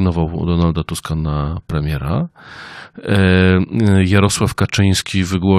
desygnował Donalda Tuska na premiera. E, Jarosław Kaczyński